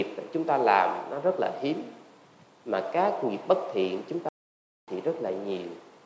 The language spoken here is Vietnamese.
chúng ta làm nó rất là hiếm mà các nghiệp bất thiện chúng ta thì rất là nhiều